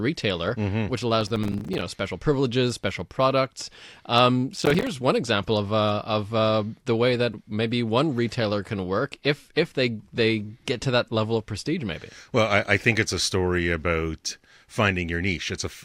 retailer, mm-hmm. which allows them you know special privileges, special products. Um, so here's one example of uh, of uh, the way that maybe one retailer can work if if they they get to that level of prestige, maybe. Well, I, I think it's a story about finding your niche. It's a